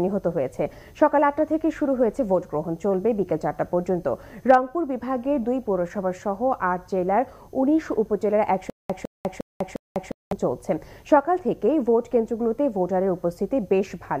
নিহত হয়েছে সকাল আটটা থেকে শুরু হয়েছে ভোট গ্রহণ চলবে বিকেল চারটা পর্যন্ত রংপুর বিভাগের দুই পৌরসভা সহ আট জেলার উনিশ উপজেলার একশো চলছে সকাল থেকেই ভোট কেন্দ্রগুলোতে ভোটারের উপস্থিতি বেশ ভালো